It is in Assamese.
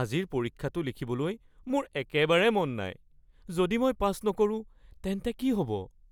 আজিৰ পৰীক্ষাটো লিখিবলৈ মোৰ একেবাৰে মন নাই। যদি মই পাছ নকৰো তেন্তে কি হ'ব?